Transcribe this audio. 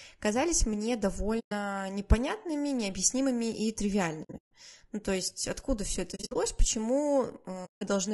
казались мне довольно непонятными, необъяснимыми и тривиальными. Ну, то есть откуда все это взялось, почему э, должны